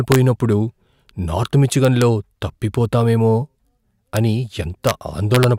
పోయినప్పుడు నార్త్ మిచిగన్లో తప్పిపోతామేమో అనిఎంత ఆందోళన